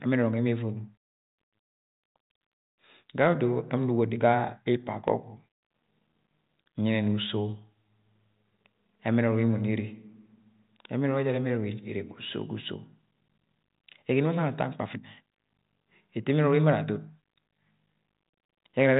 ẹmẹ evono gayeodonam nnugo ni ga ipa ga ọgwu nyẹnẹ ni uso ẹmẹn ọrọk emo nẹ ere ẹmẹn ọrọk ere ga uso ga usu ẹgọnọ yẹ emo asan atang nkpaṫne eto ẹmẹn ọrọk yẹ emo adod ye ẹwẹ ẹrẹ